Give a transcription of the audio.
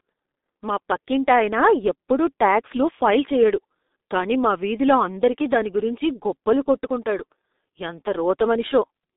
మా పక్కింటాయన ఎప్పుడూ టాక్స్లు ఫైల్ చెయ్యడు కానీ మా వీధిలో అందరికి దాని గురించి గొప్పలు కొట్టుకుంటాడు. ఎంత రోత మనిషో.